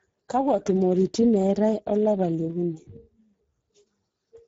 kakwa tumoritin eetae olapa li okuni